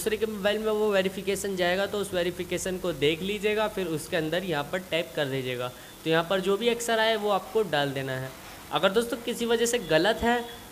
दूसरे के मोबाइल में वो वेरिफिकेशन जाएगा तो उस वेरिफिकेशन को देख लीजिएगा फिर उसके अंदर यहाँ पर टाइप कर दीजिएगा तो यहाँ पर जो भी अक्सर आए वो आपको डाल देना है अगर दोस्तों किसी वजह से गलत है